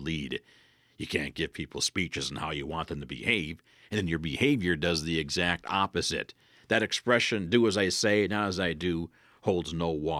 lead. You can't give people speeches on how you want them to behave, and then your behavior does the exact opposite that expression, do as I say, not as I do, holds no water